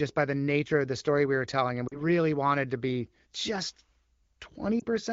just by the nature of the story we were telling. And really wanted to be just 20%